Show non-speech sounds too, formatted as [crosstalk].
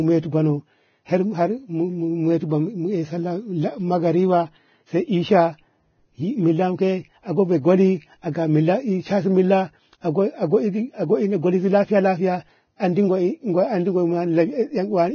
to buno mu ey sallah magariba sai ey isha yi milamu ke a gogo goli aka mila sha su mia [hesitation] bulisu lafiya lafiya ande gwaini yunnuwani